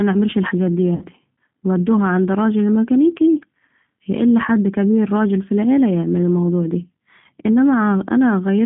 منعملش الحجات دياتي ...نودوها عند الراجل ميكانيكي يا إلا حد كبير راجل في العيله يعمل الموضوع ده إنما أنا مهغيرشي